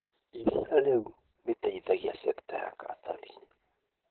ĩrĩa rĩu ĩteithagia cekita ya karatathi